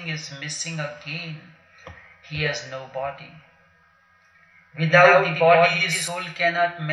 is missing again, he has no body. Without the body, the soul cannot